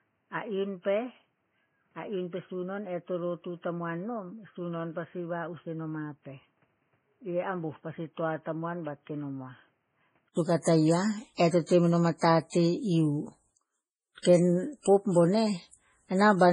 a iun pe, a iun pe sunon e to lotu tamuan nom e sunon pasi va'us e noma pe, i a ambu pasi toa tamuan bat ke moa. Suk a taia e to temenom a tateh iuh. Ken pop boneh, anaban